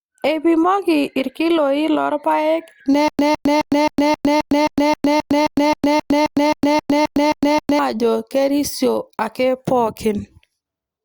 Eipimoki irkiloi loo rpayek neyai aajo kerisio ake pookin.